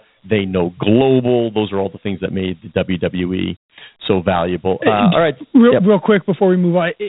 They know global. Those are all the things that made the WWE so valuable. Uh, uh, all right, real, yep. real quick before we move on.